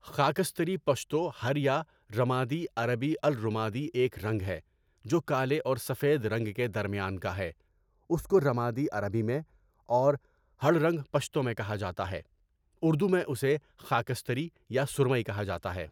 خاکستری پشتو هړ یا رمادی عربی الرُمَادي ایک رنگ ہے جو کالے اور سفید رنگ کے درمیان کا ہے اس کو رمادی عربی میں اور ہڑ رنگ پشتو میں کہا جاتا ہے اردو میں اسے خاکستری یا سرمئی کہاجاتا ہے.